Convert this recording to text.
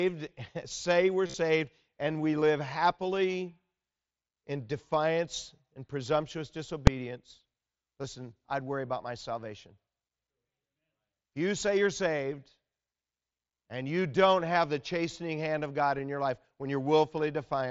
say we're saved and we live happily in defiance and presumptuous disobedience, listen, I'd worry about my salvation. If you say you're saved and you don't have the chastening hand of God in your life, when you're willfully defiant,